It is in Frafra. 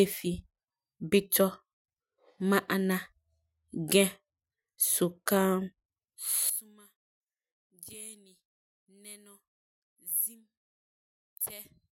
bitɔ, ma'ana, gɛ, sukaam, suma, geeni, nɛnɔ, zim, tɛ,